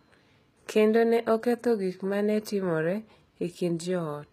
Kendo ne oketho gik ma ne timore e kind joot.